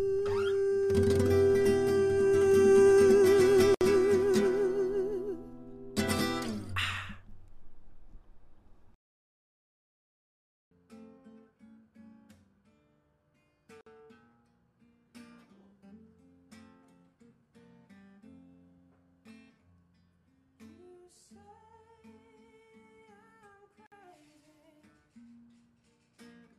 too. so